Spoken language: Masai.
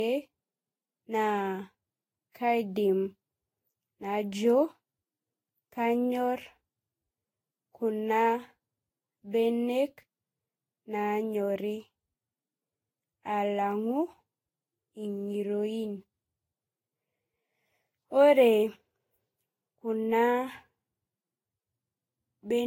na kaidim najo kanyor kuna benek nanyori alangu ingiroin ore kuna